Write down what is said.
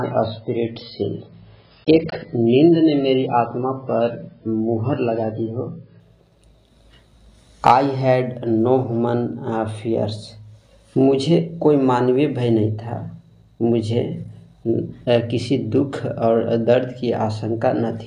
spirit सिल एक नींद ने मेरी आत्मा पर मुहर लगा दी हो I had no human fears मुझे कोई मानवीय भय नहीं था मुझे किसी दुख और दर्द की आशंका न